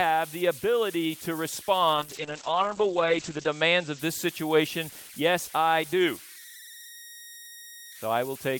have the ability to respond in an honorable way to the demands of this situation? Yes, I do. So I will take